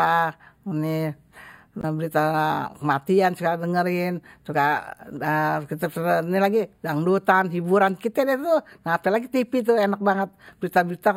berita kematian suka dengerin, suka kite dangdutan hiburan kite tuh, ngape lagi tipi tuh enak banget, berita berita